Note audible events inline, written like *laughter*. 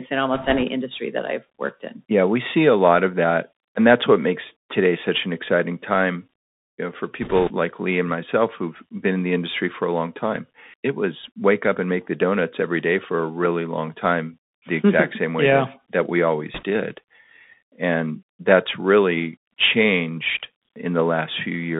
in almost any industry that I've worked in. Yeah, we see a lot of that. And that's what makes today such an exciting time, you know, for people like Lee and myself who've been in the industry for a long time. It was wake up and make the donuts every day for a really long time, the exact *laughs* same way yeah. that, that we always did. And that's really changed in the last few